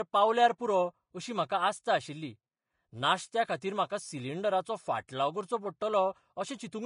पावल्यार पुरो अशी म्हाका आस्त आशिल्ली. नाश्त्याखातीर म्हाका सिलिंडराचो फाटलाव करचो पडटलो अशें चिंतूंक